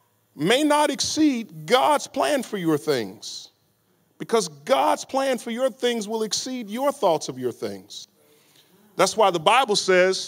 may not exceed God's plan for your things because God's plan for your things will exceed your thoughts of your things. That's why the Bible says